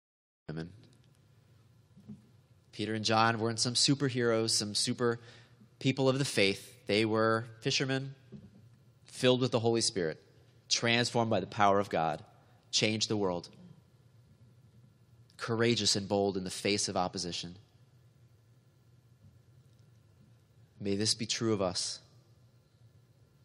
women. Peter and John weren't some superheroes, some super people of the faith. They were fishermen filled with the Holy Spirit, transformed by the power of God change the world. Courageous and bold in the face of opposition. May this be true of us